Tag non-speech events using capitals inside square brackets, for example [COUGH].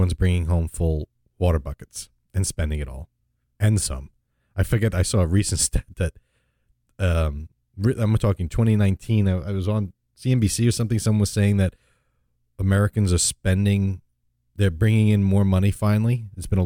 bringing home full water buckets and spending it all and some. I forget, I saw a recent [LAUGHS] stat that, um, I'm talking 2019. I, I was on CNBC or something, someone was saying that Americans are spending, they're bringing in more money finally. It's been a